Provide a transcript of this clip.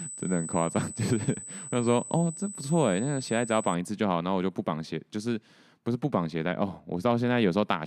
真的很夸张，就是他说：“哦，这不错哎，那个鞋带只要绑一次就好。”然后我就不绑鞋，就是不是不绑鞋带哦。我到现在有时候打